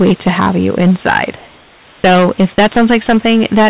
wait to have you inside. So if that sounds like something that